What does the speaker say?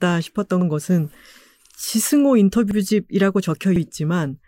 싶었던 것은 지승호 인터뷰집이라고 적혀 있지만